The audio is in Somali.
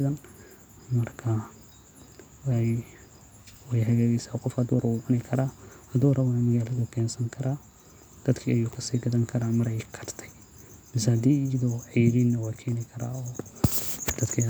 dhaqaale iyo dadka